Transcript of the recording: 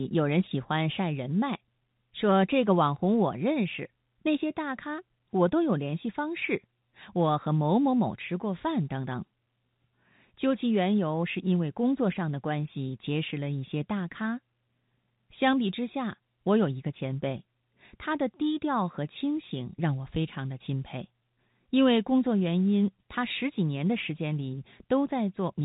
有人喜欢晒人脉，说这个网红我认识，那些大咖我都有联系方式，我和某某某吃过饭等等。究其缘由，是因为工作上的关系结识了一些大咖。相比之下，我有一个前辈，他的低调和清醒让我非常的钦佩。因为工作原因，他十几年的时间里都在做